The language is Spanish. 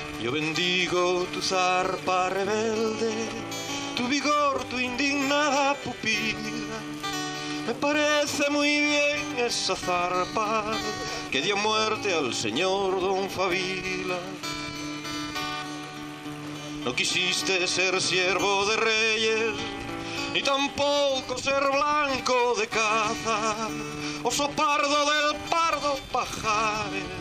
Yo bendigo tu zarpa rebelde, tu vigor, tu indignada pupila. Me parece muy bien esa zarpa que dio muerte al señor Don Fabila. No quisiste ser siervo de reyes, ni tampoco ser blanco de caza, oso pardo del pan